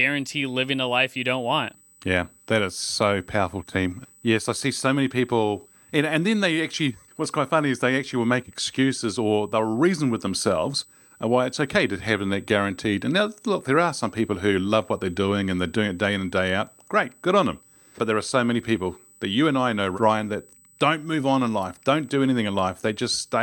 guarantee living a life you don't want. Yeah, that is so powerful, team. Yes, I see so many people, and, and then they actually, what's quite funny is they actually will make excuses or they'll reason with themselves why it's okay to have that guaranteed. And now, look, there are some people who love what they're doing and they're doing it day in and day out. Great, good on them. But there are so many people that you and I know, Ryan, that don't move on in life, don't do anything in life. They just stay